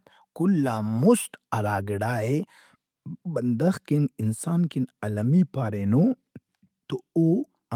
کل آن مُست ہرا گِڑا ئے بندغ کن، انسان کن المی پارینو تو او